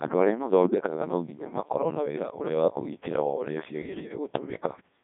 Andũ arĩa mathodekaga no ginya makoro na wĩira ũrĩa wa kũgitĩra wa ũrĩa cĩagĩrĩire gũtũmĩka.